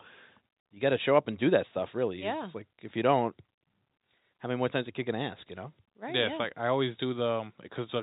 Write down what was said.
You got to show up and do that stuff. Really, yeah. It's like if you don't, how many more times the kid an ask? You know. Right, yeah, yeah, it's like I always do the because um, the